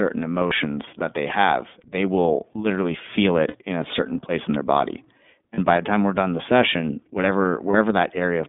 certain emotions that they have, they will literally feel it in a certain place in their body. And by the time we're done the session, whatever wherever that area of